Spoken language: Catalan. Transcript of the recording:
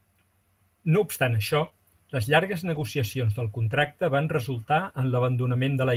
No obstant això, les llargues negociacions del contracte van resultar en l'abandonament de la